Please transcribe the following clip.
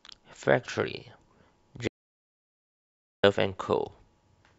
Factorie Love and Co